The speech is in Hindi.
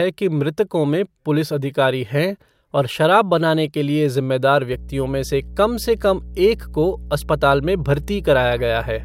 है कि मृतकों में पुलिस अधिकारी हैं, और शराब बनाने के लिए जिम्मेदार व्यक्तियों में से कम से कम एक को अस्पताल में भर्ती कराया गया है।